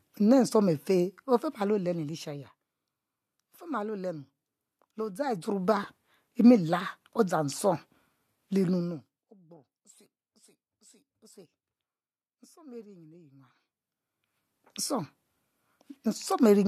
ne suom afe ofimalo olemu lishe aya ofimalo olenu le odzang iwuraba odzang nsuom le nunu osue osue osue nsuom yi ari nyin ayi nyuam nsuom nsuom ari